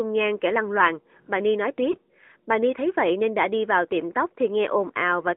dung nhan kẻ lăng loạn. Bà Ni nói tiếp. Bà Ni thấy vậy nên đã đi vào tiệm tóc thì nghe ồn ào và